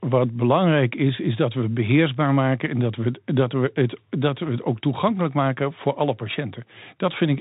wat belangrijk is, is dat we het beheersbaar maken en dat we, dat, we het, dat we het ook toegankelijk maken voor alle patiënten. Dat vind ik